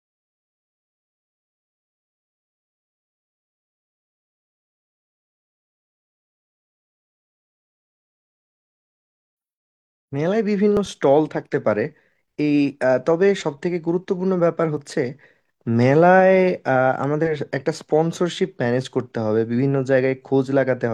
মেলায় বিভিন্ন স্টল থাকতে পারে এই আহ, তবে সব থেকে গুরুত্বপূর্ণ ব্যাপার হচ্ছে মেলায় আহ, আমাদের একটা স্পন্সরশিপ ম্যানেজ করতে হবে বিভিন্ন জায়গায় খোঁজ লাগাতে